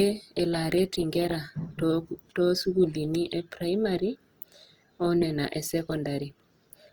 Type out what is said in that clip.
elo aret inkera too isukulini e Primary o nena e Secondary,